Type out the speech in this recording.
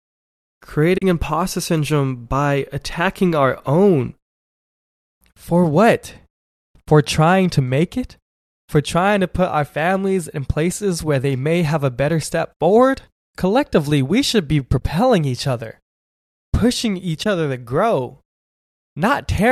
creating imposter syndrome by attacking our own. For what? For trying to make it? for trying to put our families in places where they may have a better step forward, collectively we should be propelling each other, pushing each other to grow, not tearing